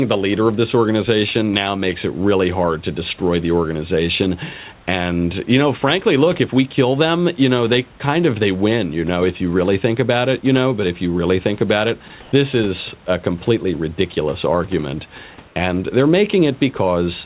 the leader of this organization now makes it really hard to destroy the organization. And, you know, frankly, look, if we kill them, you know, they kind of they win, you know, if you really think about it, you know, but if you really think about it, this is a completely ridiculous argument. And they're making it because